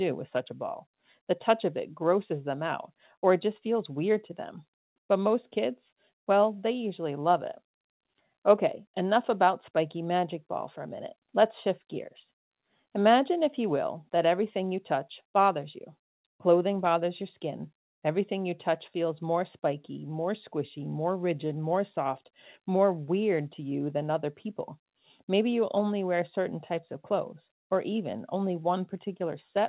do with such a ball. The touch of it grosses them out, or it just feels weird to them. But most kids, well, they usually love it. Okay, enough about spiky magic ball for a minute. Let's shift gears. Imagine, if you will, that everything you touch bothers you. Clothing bothers your skin. Everything you touch feels more spiky, more squishy, more rigid, more soft, more weird to you than other people. Maybe you only wear certain types of clothes, or even only one particular set